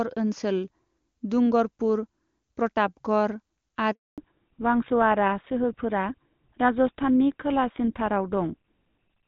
ओनसोल, डुंगरपुर, प्रतापगढ़ आरो बांसवाड़ा सोहोरफोरा राजस्थाननि खोलासिनथाराव दं,